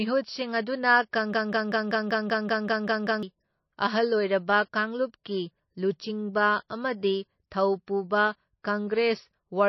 ꯃꯤꯍꯨꯠꯁꯤꯡ ꯑꯗꯨꯅ ꯀꯪꯒ꯭ꯔꯦꯁꯀꯤ ꯑꯍꯜ ꯑꯣꯏꯔꯕ ꯀꯥꯡꯂꯨꯞꯀꯤ ꯂꯨꯆꯤꯡꯕ ꯑꯃꯗꯤ ꯊꯧ ꯄꯨꯕ ꯀꯪꯒ꯭ꯔꯦꯁ